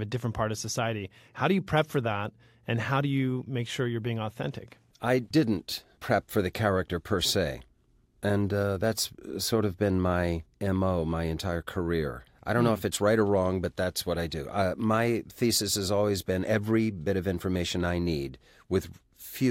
a different part of society, how do you prep for that? And how do you make sure you're being authentic? I didn't prep for the character per se. And uh, that's sort of been my MO my entire career. I don't know hmm. if it's right or wrong, but that's what I do. Uh, my thesis has always been every bit of information I need, with few